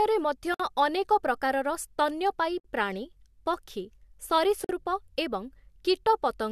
ମଧ୍ୟ ଅନେକ ପ୍ରକାରର ସ୍ତନ୍ୟପାୟୀ ପ୍ରାଣୀ, ପକ୍ଷୀ, ସରୀସୃପ ଏବଂ କୀଟପତଙ୍ଗ